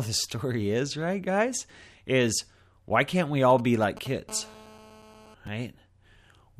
of the story is right guys is why can't we all be like kids right